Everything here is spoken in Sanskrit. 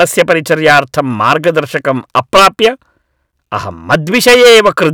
धनस्य परिचर्यार्थम् मार्गदर्शकम् अप्राप्य अहं मद्विषये एव